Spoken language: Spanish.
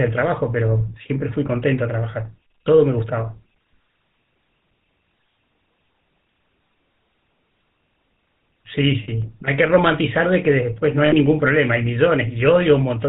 del trabajo, pero siempre fui contento a trabajar. Todo me gustaba. Sí, sí. No hay que romantizar de que después no hay ningún problema, hay millones y odio a un montón